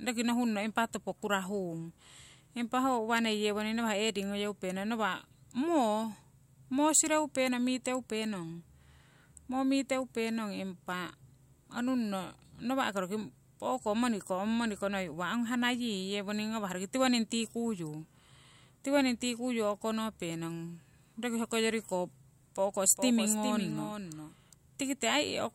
roki nohunno impa topo kurahuung, impa ho uwa noi yewoning ngawah noi adding ngoyeupenong nawa' moo, moo sireupenong, miteupenong, moo miteupenong. Impa onunno nawa' ko roki moniko ong moniko noi uwa, hanna yii yewoning ngawah roki tiwoning tikuyu, tiwoning tikuyu o'konopenong roki hokoyori ko o'ko steaming ngongno tikite aii